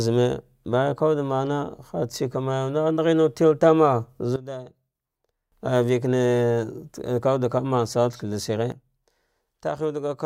azumi bayamk kaawuɗemame bahartse kane na nanghen wuɗe tiltana zuve ayya vikne tse kawuɗe ka mansallah ɗa hagh shir tahiwucte ga